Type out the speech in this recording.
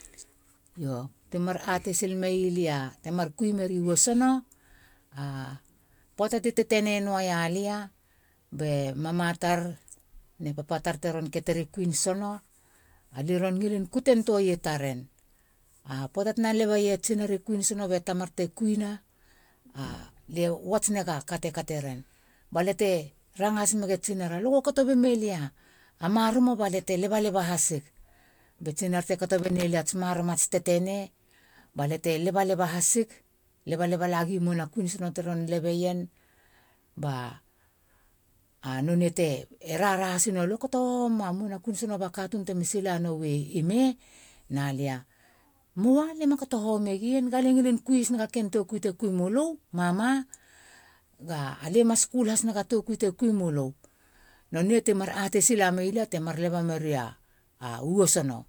Poata te tetene nua ia lia. be mama tar ne papa tar teron keter i kuin sono alie ron ngilin kute tua i taren. a poata tena lebaie tsinar i kuin sono be tamar te kuina. a lie wats naga ka te kateren balia te ranga has mege tsinar. alu go kato bemilia a maromo ba lia te leba. leba hasik be tsinar te kato beni lia tsi maromo tsi tetene ba lia te laba leba hasik. leba leba lagi kuin sono ti lebaien ba nonei te raraha hasina lue kotohoma mona kuin sono ba katun temo sila noe mei? Na lia mua. lia ma kato homiegien. ga lie ngilin kui hasnaga ken tokui te kui mulu. mama. ga ha. alia mas skul hasnega ken tokui te kui mulu. nonei ti mar atei silaia lia te leba meriu wesono.